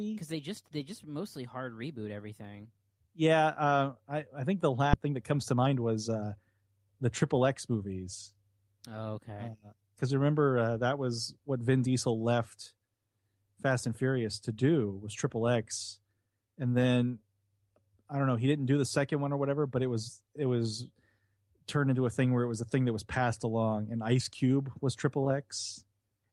because they just they just mostly hard reboot everything. Yeah, uh, I I think the last thing that comes to mind was uh, the Triple X movies. Oh, okay. Because uh, remember uh, that was what Vin Diesel left Fast and Furious to do was Triple X, and then I don't know. He didn't do the second one or whatever, but it was it was turned into a thing where it was a thing that was passed along. And Ice Cube was Triple X.